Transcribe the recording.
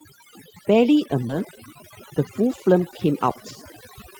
barely a the full film came out